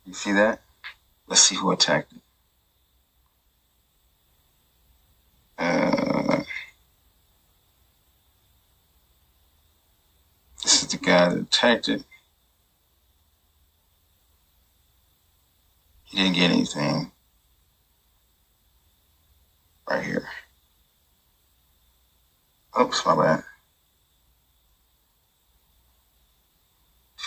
You see that? Let's see who attacked it. Uh, this is the guy that attacked it. He didn't get anything. Right here. Oops, my bad.